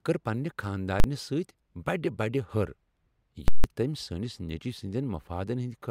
کٔر پننہ خاندارنہ سۭتۍ بڑ بڑ ہر تٔمۍ سٲنس نیٚچوۍ سٕندین مفادن ہندِ